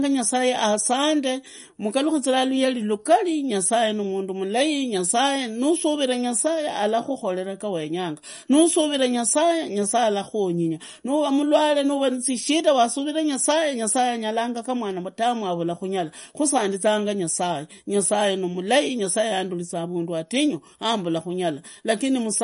nyasaye asante, mugaru mziranga layeli lugali nyasaye ni mundu mulai nyasaye, nusuvilla nyasaye akakukonya ga wenyanga; nusuvilla nyasaye, nyasaye arakuonyinya, nuva mulwale, nuva nizishida nusuvire nyasaye, nyasaye nimulai, nyasaye anyata ga binadamu anyata. Ku sandizanga nyasaye, nyasaye nimulai, nyasaye yanduliza avundu adinyu, humbula kunya, lakini